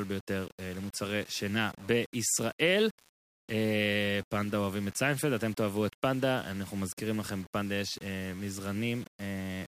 ביותר אה, למוצרי שינה בישראל. אה, פנדה אוהבים את סיינפלד, אתם תאהבו את פנדה, אנחנו מזכירים לכם, פנדה יש אה, מזרנים, אה,